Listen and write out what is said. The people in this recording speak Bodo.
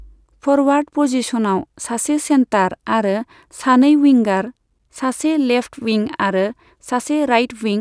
फरवार्ड पजिशनाव सासे सेन्टार आरो सानै विंगार, सासे लेफ्ट विं आरो सासे राइट विं